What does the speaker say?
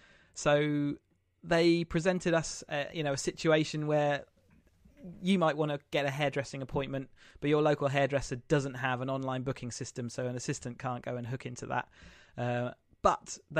So they presented us, uh, you know, a situation where you might want to get a hairdressing appointment, but your local hairdresser doesn't have an online booking system, so an assistant can't go and hook into that. Uh, but they